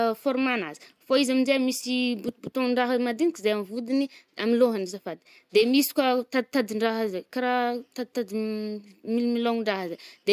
forme-anazy. Fô izy aminje, misy i bout-bouton-ndraha madiniky zay amy vodiny ih, amy lôhagny zafady. De misy koao taditadin-draha zay, karaha taditadin'ny mil-milôngin-draha zay. De